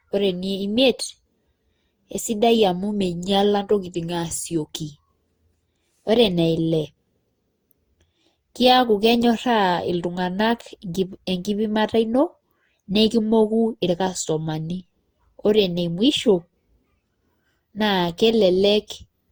ore enie imiet, esidai amu mingiala ntokitin asioki. ore ene Ile keeku, kenyoraa iltunganak enkipimata ino. nikinyoraa ilkastomani. ore ene musho. naa kelelek,